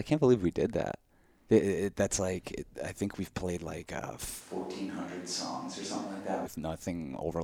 can't believe we did that. It, it, that's like it, I think we've played like uh, 1,400 songs or something like that with nothing